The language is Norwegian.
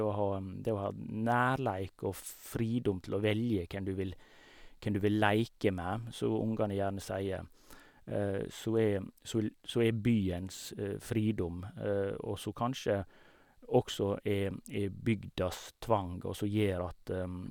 å ha det å ha nærleik og fridom til å velge hvem du vil hvem du vil leke med, som ungene gjerne sier, som er så l som er byens fridom, og som kanskje også er er bygdas tvang, og som gjør at at